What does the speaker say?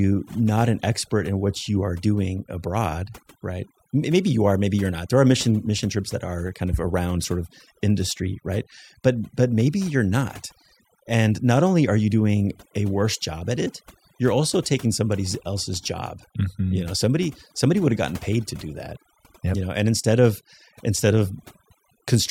you not an expert in what you are doing abroad, right? Maybe you are, maybe you're not. There are mission mission trips that are kind of around sort of industry, right? But but maybe you're not, and not only are you doing a worse job at it, you're also taking somebody else's job. Mm-hmm. You know, somebody somebody would have gotten paid to do that. Yep. You know, and instead of instead of constructing